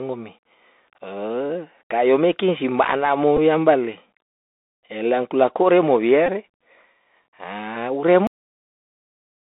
ngomi ka yo meking si mba ana mo wiam bale, helang kula ko re mowia re hah ure